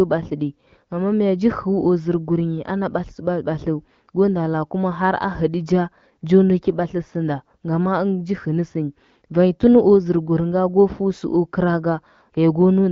batlɚɗi amma mya ji hɚu o zɚrgurnyi ana batlɚ sɚ batlɚu go nda laa kuma jo hea jo nau ki batlɚ sɚnda, ngama ɚngɚ ji hɚna sɚnyi vanyi tun o zɚrgunga go fuou o gragra ya ko nau